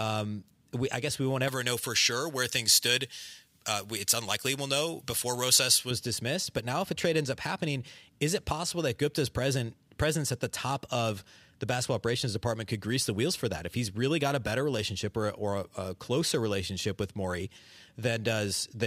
Um, we, I guess we won't ever know for sure where things stood uh, we, it's unlikely we'll know before Rosas was dismissed. But now, if a trade ends up happening, is it possible that Gupta's present presence at the top of the basketball operations department could grease the wheels for that. If he's really got a better relationship or, or a, a closer relationship with Morey than does than